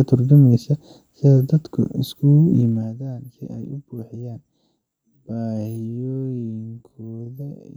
tarjumaysa sida dadku isugu yimaadaan si ay u buuxiyaan baahiyooyinkooda